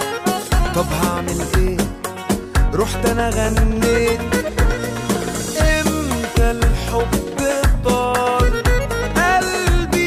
طب هعمل ايه رحت انا غنيت امتى الحب طار